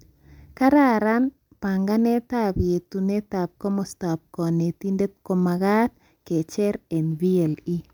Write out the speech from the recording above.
Kararanet, banganetab yetunetab komostab konetindet komagat kecher eng VLE